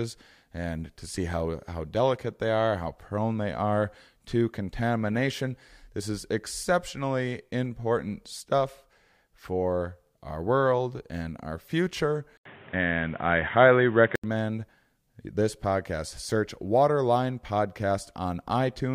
and to see how, how delicate they are how prone they are to contamination this is exceptionally important stuff for our world and our future and i highly recommend this podcast search waterline podcast on itunes